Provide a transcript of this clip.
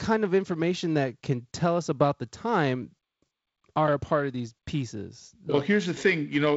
kind of information that can tell us about the time are a part of these pieces? Well, like, here's the thing you know,